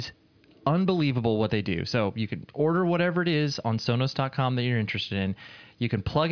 unbelievable what they do. So, you can order whatever it is on Sonos.com that you're interested in. You can plug